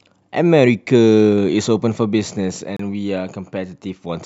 America is open for business and we are competitive once